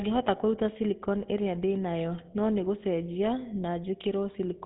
Ndingĩhota kũruta silicon ĩrĩa ndĩ nayo, no nĩ gũcenjia na njĩkĩrwo silicon